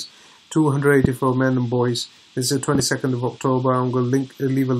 284 men and boys. This is the 22nd of October. I'm going to link, leave a